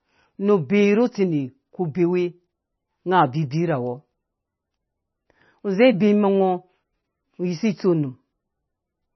nu bei nu tsĩndi ku bewe nga wu bibi rhowɔ ngɔ zĩngo bei imangɔ ngɔ yisi itso num